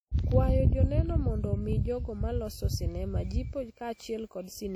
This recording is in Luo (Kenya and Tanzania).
kwayo joneno mondo omi jogo ma loso sinema jipo kaachiel kod